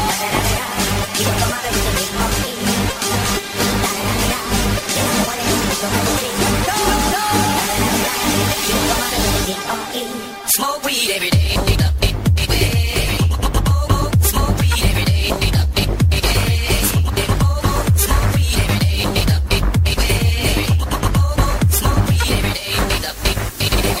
Da da da da da. You know I'm mobbing with the D-R-E. Da da da da da. It's the one and only D-O Double G. Snoop Dogg! Da da da da da. You know I'm mobbing with the D-R-E. Smoke weed every day.